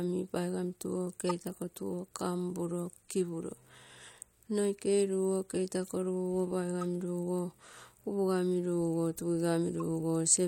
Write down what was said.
paigami tuo, keitako tuo, kampuro, kiruro, noikei rugo, keitako rugo, paigami rugo, korigami rugo, upugami rugo, tugigami rugo,